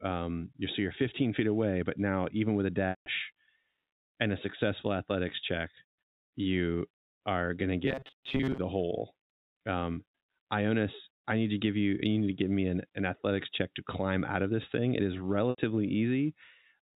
um you're so you're 15 feet away, but now even with a dash and a successful athletics check, you are going to get to the hole. Um, Ionis, I need to give you you need to give me an, an athletics check to climb out of this thing. It is relatively easy.